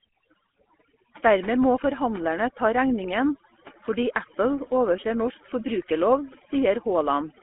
Dermed må forhandlerne ta regningen fordi Apple overser norsk forbrukerlov, sier Haaland.